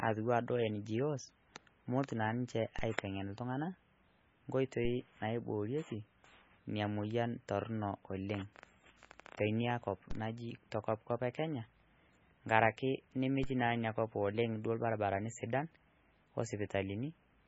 atuaa duo NGOs meotu naa ninche aitengen ltungana nkoitei naiboorieki ina emoyian torrono oleng tenia kop najii te kopkop ekenya ngaraki nemetii naa ina kop oleng duo ilbaribarani sidan oo sipitalini,